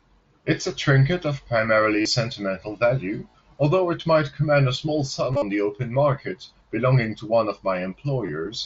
It's a trinket of primarily sentimental value, although it might command a small sum on the open market, belonging to one of my employers.